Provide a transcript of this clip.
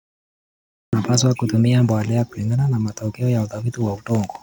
wanapaswa kutumia mbolea kulingana na matokeo ya utafiti wa udongo.